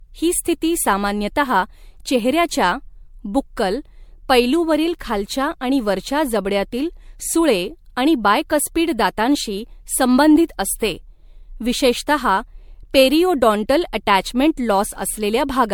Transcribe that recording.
ही स्थिती सामान्यतहा चेहऱ्याच्या बुक्कल पैलूवरील खालच्या आणि वरच्या जबड्यातील सुळे आणि बायकस्पिड दातांशी संबंधित असते, विशेषतहा पेरिओडॉन्टल अटॅचमेंट लॉस असलेल्या भागात.